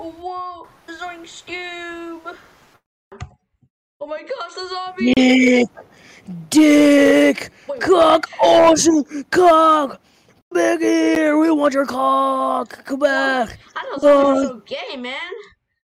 Whoa. Zoinks Oh my gosh, the zombie! Dick! Dick! Wait, cock! Awesome! Cock! Back here! We want your cock! Come oh, back! I don't sound uh, so gay, man!